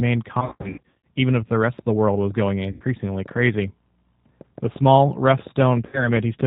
remained constant, even if the rest of the world was going increasingly crazy. The small, rough stone pyramid he stood